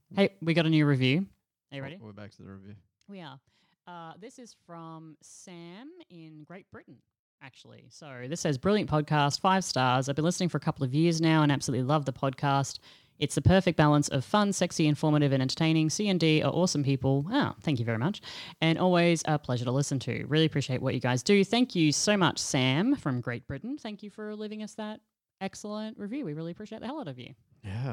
Hey, we got a new review. Are you ready? Oh, we're back to the review. We are. Uh, this is from Sam in Great Britain, actually. So this says brilliant podcast, five stars. I've been listening for a couple of years now and absolutely love the podcast. It's the perfect balance of fun, sexy, informative, and entertaining. C and D are awesome people. Oh, thank you very much, and always a pleasure to listen to. Really appreciate what you guys do. Thank you so much, Sam from Great Britain. Thank you for leaving us that excellent review. We really appreciate the hell out of you. Yeah,